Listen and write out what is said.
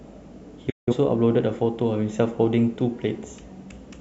he also uploaded a photo of himself holding two plates